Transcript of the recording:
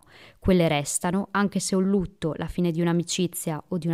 quelle restano, anche se un lutto, la fine di un'amicizia o di un